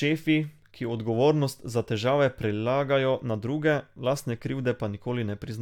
šefi, ki odgovornost za težave prelagajo na druge, lastne krivde pa nikoli ne